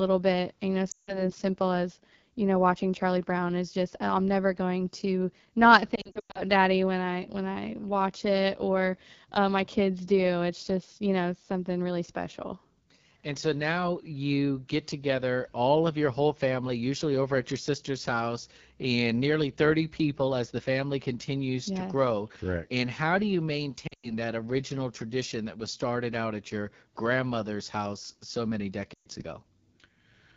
little bit. You know, simple as you know watching Charlie Brown is just I'm never going to not think about Daddy when I when I watch it or uh, my kids do. It's just you know something really special. And so now you get together, all of your whole family, usually over at your sister's house, and nearly 30 people as the family continues yes. to grow. Correct. And how do you maintain that original tradition that was started out at your grandmother's house so many decades ago?